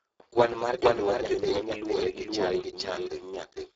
kwan mar jonyuol nyathi loure gi chal nyathi